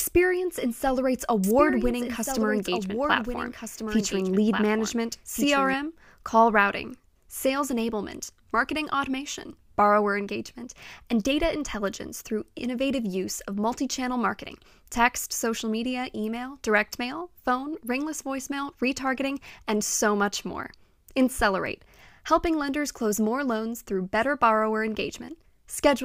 Experience Accelerate's award winning customer engagement platform, featuring lead management, CRM, call routing, sales enablement, marketing automation, borrower engagement, and data intelligence through innovative use of multi channel marketing text, social media, email, direct mail, phone, ringless voicemail, retargeting, and so much more. Accelerate, helping lenders close more loans through better borrower engagement. Schedule